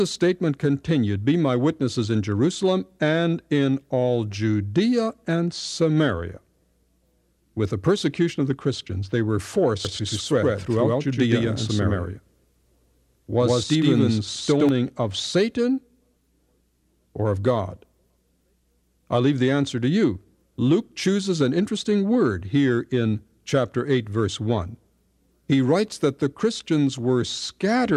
statement continued, Be my witnesses in Jerusalem and in all Judea and Samaria. With the persecution of the Christians, they were forced to spread throughout Judea and Samaria. Was Stephen's stoning of Satan or of God? I leave the answer to you. Luke chooses an interesting word here in chapter 8, verse 1. He writes that the Christians were scattered